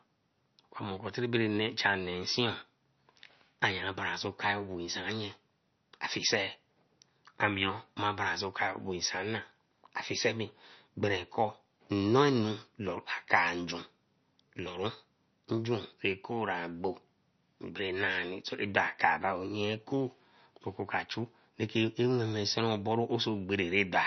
omo tare ogbere onnee ehanne nsiyo aye bara soe okai buen nsan ye afise, ma baran so kai wee nsan na afisemi berekor nnonulo akanju loru njun ra kor ra agbo bere nari edo akai re yan eko kra chu ra wesenboru so ogbere ra